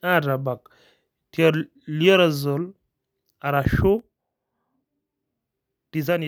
atabak te lioresal ashuu tizanidine.